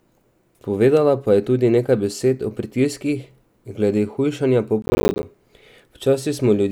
Povedala pa je tudi nekaj besed o pritiskih glede hujšanja po porodu: "Včasih smo